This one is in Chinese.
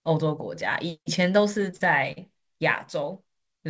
欧洲国家，以以前都是在亚洲，就